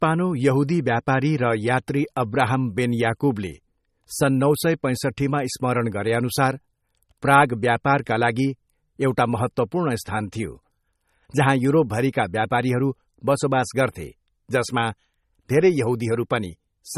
हिस्पानो यहुदी व्यापारी र यात्री अब्राहम बेन याकुबले सन् नौ सय पैँसट्ठीमा स्मरण गरेअनुसार प्राग व्यापारका लागि एउट महत्त्वपूर्ण स्थान थियो, जहाँ युरोपभरिका व्यापारीहरू बसोबास गर्थे, जसमा धेरै यहुदीहरू पनि